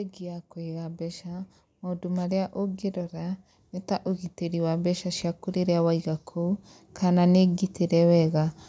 bengi ya kũiga mbeca, maũndũ marĩa ũngĩrora, nĩ ta ũgitĩri wa mbeca ciaku rĩrĩa waiga kuo kana nĩngitĩre wega,